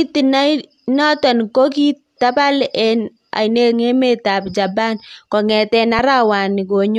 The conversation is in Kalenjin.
inaiton ko kokitapal eng anet emet ap japan kongeten arawani konye